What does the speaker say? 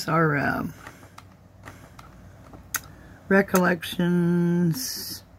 are uh, Recollections